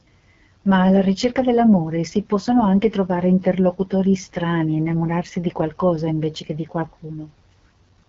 Ma, alla ricerca dell'amore, si possono anche trovare interlocutori strani e innamorarsi di qualcosa, invece che di qualcuno.